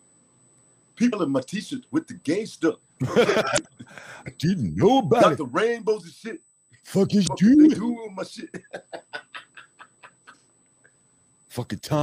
People selling my t-shirts with the gay stuff. I, didn't know about got it. the rainbows and shit. Fuck is Fuck doing? doing my shit. Fucking Tom